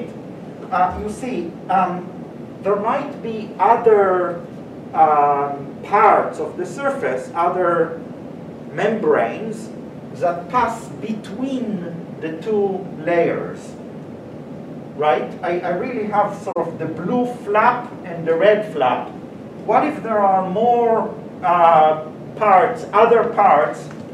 it, uh, you see, um, there might be other um, parts of the surface, other membranes that pass between the two layers. Right? I, I really have sort of the blue flap and the red flap. What if there are more uh, parts, other parts